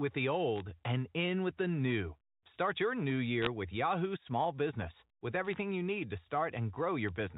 with the old and in with the new. Start your new year with Yahoo Small Business with everything you need to start and grow your business.